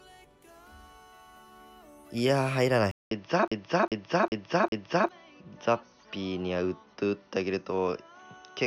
いやー、入らない。で、ザッザッピーにはウッド打ってあげると、結